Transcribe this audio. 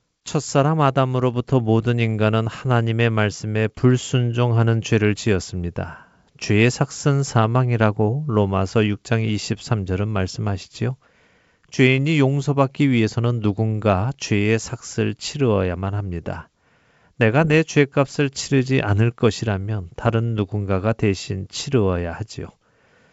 사람 아담으로부터 모든 인간은 하나님의 말씀에 불순종하는 죄를 지었습니다. 죄의 삭슨 사망이라고 로마서 6장 23절은 말씀하시지요. 죄인이 용서받기 위해서는 누군가 죄의 삭슬 치르어야만 합니다. 내가 내 죄값을 치르지 않을 것이라면 다른 누군가가 대신 치르어야 하지요.